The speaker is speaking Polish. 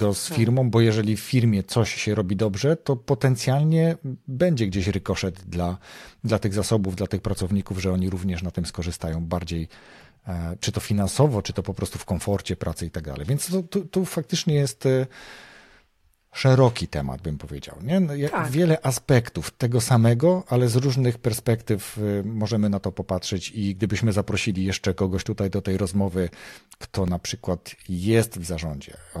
z tak. firmą, bo jeżeli w firmie coś się robi dobrze, to potencjalnie będzie gdzieś rykoszet dla, dla tych zasobów, dla tych pracowników, że oni również na tym skorzystają bardziej, e, czy to finansowo, czy to po prostu w komforcie pracy i tak dalej. Więc tu, tu faktycznie jest e, szeroki temat, bym powiedział. Nie? No, tak. Wiele aspektów tego samego, ale z różnych perspektyw y, możemy na to popatrzeć i gdybyśmy zaprosili jeszcze kogoś tutaj do tej rozmowy, kto na przykład jest w zarządzie, a